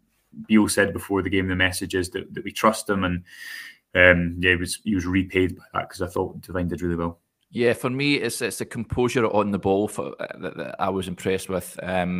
Beale said before the game the is that, that we trust them and um, yeah, he was he was repaid by that because I thought Devine did really well. Yeah, for me, it's it's the composure on the ball for, uh, that, that, I was impressed with. Um,